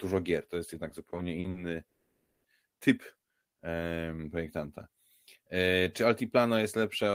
dużo gier. To jest jednak zupełnie inny typ projektanta. Czy Altiplano jest lepsze